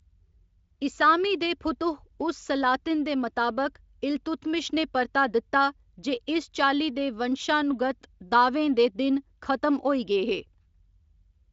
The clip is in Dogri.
इसामी दे फुतुह उस सलातिन दे मताबक, इल्तुतमिश ने परता दित्ता जे इस चाल्ली दे वंशानुगत दाह्‌वें दे दिन खत्म होई गे हे।